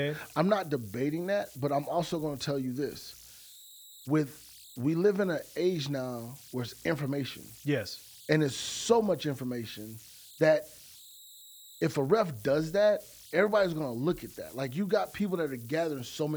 saying I'm not debating that, but I'm also going to tell you this: with we live in an age now where it's information. Yes, and it's so much information that if a ref does that, everybody's gonna look at that. Like you got people that are gathering so